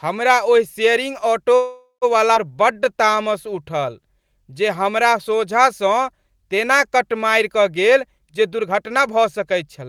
हमरा ओहि शेयरिङ्ग ऑटोवला पर बड़ तामस उठल जे हमरा सोझाँसँ तेना कट मारि कऽ गेल जे दुर्घटना भऽ सकैत